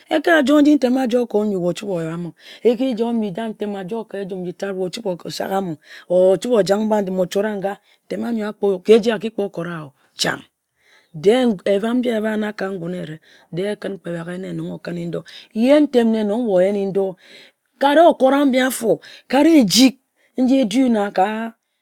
Eka joi nji ntem a-joi ka onyue, o-chibe oyoha. Eki-joi mbi-tat, o-chibe chak mba-njim o-sakgha a-ming, o-chibe ocho-ra nga, nne a-yor akpo yok, eji oki kpo kori-ye-o, chang. De-e ebam-nji-eba-na ka ngun, ekǝn kpe enne ne nong o-kǝnne biji ebha, kǝn ntem ne nong o-kǝnni n-do. Kare okot a-mbi afo, kare ejik nji e-do mba